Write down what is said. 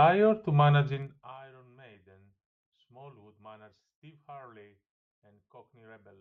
Prior to managing Iron Maiden, Smallwood managed Steve Harley and Cockney Rebel.